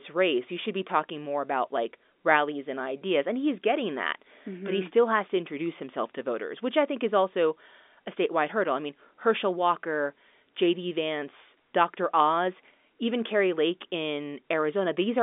race, you should be talking more about like rallies and ideas. And he's getting that. Mm-hmm. But he mm-hmm. still has to introduce himself to voters, which I think is also a statewide hurdle. I mean, Herschel Walker, J.D. Vance, Dr. Oz, even Kari Lake in Arizona, these